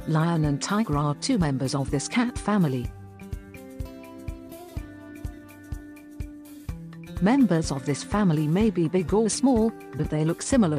Lion and tiger are two members of this cat family. Members of this family may be big or small, but they look similar